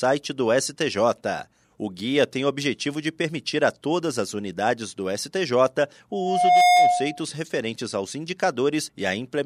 site do STJ. O guia tem o objetivo de permitir a todas as unidades do STJ o uso dos conceitos referentes aos indicadores e a